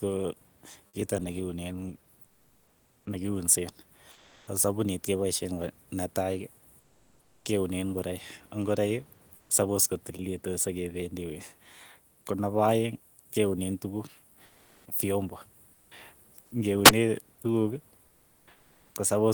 ko kito nekiunen. nekiunsee. ako sapunit kepaishe eng, netai keuneen ngoroik. ngoroik sapos kotililitu sekependi wei, ko nepa aeng', keuneen tukuk, fiombo, ng'eune tukuk kosapos